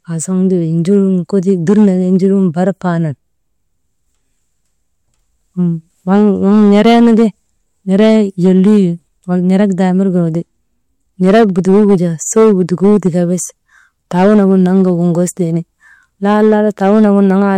aasuŋun ti wey njurun kolii dur nenee njurun bar paanan. Waŋ n̰ereenu ti n̰eree lolii wi, n̰erek daamir gegu ti, n̰erek butukuk gu jaa sow butukuu tika ti taawunagin naŋka woŋostee ti, laala laala taawunagin